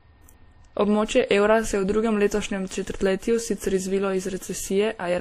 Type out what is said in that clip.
Območje evra se je v drugem letošnjem četrtletju sicer izvilo iz recesije, a je